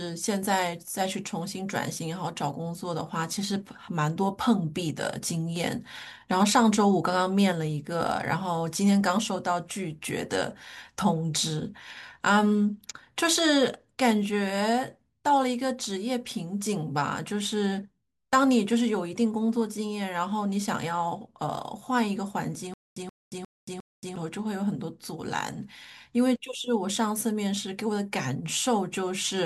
是现在再去重新转型，然后找工作的话，其实蛮多碰壁的经验。然后上周五刚刚面了一个，然后今天刚收到拒绝的通知。嗯就是感觉到了一个职业瓶颈吧，就是当你就是有一定工作经验，然后你想要呃换一个环境候，就会有很多阻拦，因为就是我上次面试给我的感受就是。